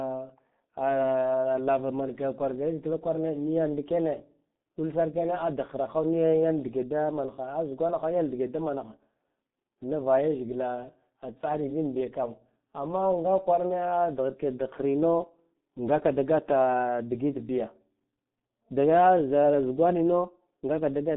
lava manga ka kwarag leshgla kwarane niya nidikene i sar ku daghra ha yan dige da mana ha azugwanaha yan dige da mar ha niva leshgla a tsan bin biya kam amma nga kwarana dan ko dak hrino ngada gata a digit biya da ya za zugwano nga da gat